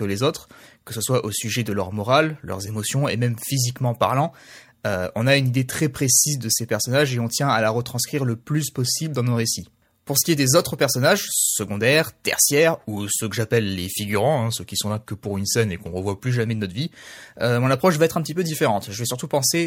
les autres, que ce soit au sujet de leur morale, leurs émotions et même physiquement parlant. on a une idée très précise de ces personnages et on tient à la retranscrire le plus possible dans nos récits. Pour ce qui est des autres personnages, secondaires, tertiaires, ou ceux que j'appelle les figurants, hein, ceux qui sont là que pour une scène et qu'on revoit plus jamais de notre vie, euh, mon approche va être un petit peu différente. Je vais surtout penser